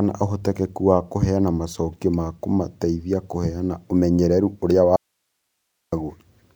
na ũhotekeku wa kũheana macokio ma kũmateithia kũheana ũmenyeru ũrĩa agũri.